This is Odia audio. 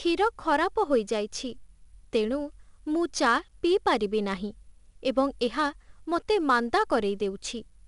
କ୍ଷୀର ଖରାପ ହୋଇଯାଇଛି ତେଣୁ ମୁଁ ଚା' ପିଇପାରିବି ନାହିଁ, ଏବଂ ଏହା ମୋତେ ମାନ୍ଦା କରେଇଦେଉଛି।